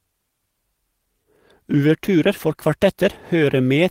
Ouverturer for kvartetter hører med